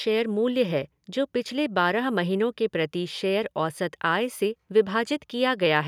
share मूल्य है जो पिछले बारह महीनों के प्रति शेयर औसत आय से विभाजित किया गया